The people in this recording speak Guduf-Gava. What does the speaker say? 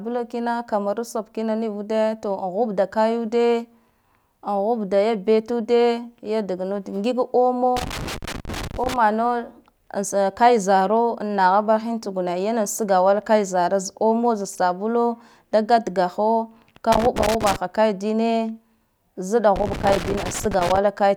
sabula kina kamaru sop kino noivude to huɓ ga kayude a huɓ da ya betude ya dagna ngig omo, omana za kai zaro a nahabahin tsagune yane sgawa la kai zara saoma za sabulo daga tgaho ka huɓa huɓa kai dine zi ɗa huɓ kai din an sgwala kai